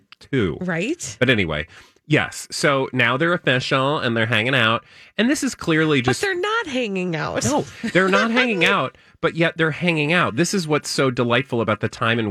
Right. But anyway, Yes. So now they're official and they're hanging out. And this is clearly just. they're not hanging out. No, they're not hanging out but yet they're hanging out. This is what's so delightful about the time in